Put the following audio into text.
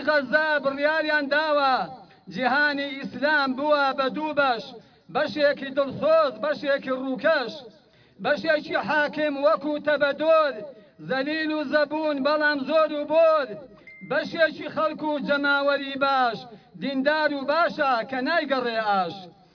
غەزا بڕیاریان داوە جیهانی ئیسلام بووە بە دوو بەش بەشێکی دڵسۆز بەشێکی ڕووکەش بەشێکی حاکم وەکو تەبەدۆر زەلیل و زەبوون بەڵام زۆر و بۆر بەشێکی خەڵکو و جەماوەری باش دیندار و باشە کە نایگەڕێ ئاش